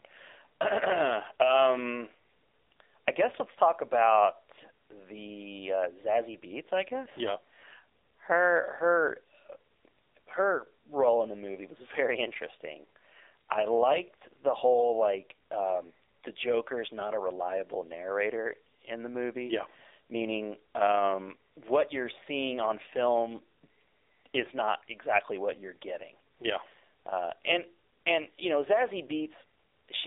um, I guess let's talk about the uh, Zazie Beats. I guess. Yeah. Her her her role in the movie was very interesting. I liked the whole like um, the is not a reliable narrator in the movie. Yeah. Meaning, um, what you're seeing on film is not exactly what you're getting. Yeah. Uh, and and you know Zazie Beats she